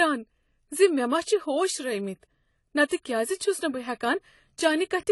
ز مےٚ ما چھ ہوش رٲوۍمٕتۍ نتہٕ کیٛاز چھس نہٕ بہٕ ہیکان چانہ کتھِ